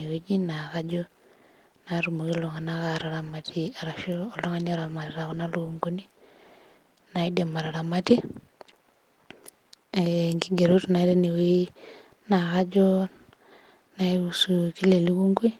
iltung'anak ataramatie neramatie kuna lukunkuni, inkigerot nausu elukungu.